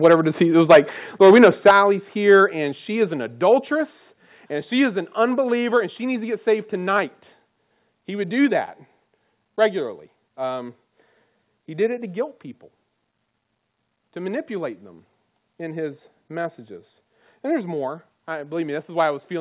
whatever disease. It was like, Lord, we know Sally's here and she is an adulteress and she is an unbeliever and she needs to get saved tonight. He would do that regularly. Um, he did it to guilt people, to manipulate them in his messages. And there's more believe me, this is why I was feeling